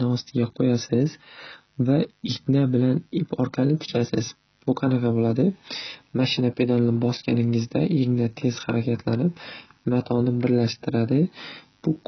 ostiga qo'yasiz va igna bilan ip orqali tikasiz. Bu qanaqa bo'ladi? Mashina pedaliga bosganingizda igna tez harakatlanib matoni birlashtiradi. Bu